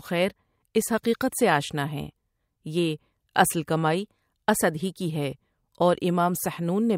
وخیر اس حقیقت سے آشنا ہیں یہ اصل کمائی اسد ہی کی ہے اورامام سحنون نے